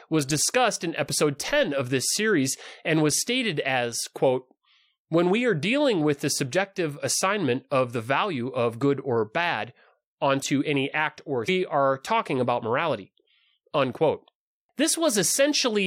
was discussed in episode 10 of this series and was stated as, quote, when we are dealing with the subjective assignment of the value of good or bad onto any act or we are talking about morality. Unquote. This was essentially